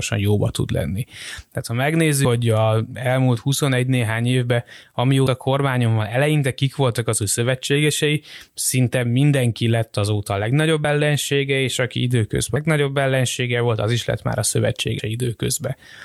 gyorsan jóba tud lenni. Tehát ha megnézzük, hogy a elmúlt 21 néhány évben, amióta kormányom van, eleinte kik voltak az ő szövetségesei, szinte mindenki lett azóta a legnagyobb ellensége, és aki időközben legnagyobb ellensége volt, az is lett már a szövetségese időközben